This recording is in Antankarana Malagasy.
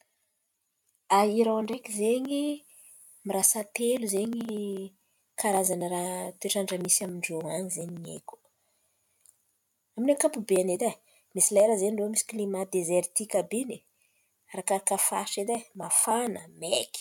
A Iran ndraiky zen̈y, mirasa telo zen̈y karazan'ny raha toetrandra misy amin-drô an̈y zen̈y, ny haiko amin'ny ankapobeny edy e. Misy lera zen̈y irô klimà dezertika àby in̈y, arakaraka faritry edy e, mafana maiky.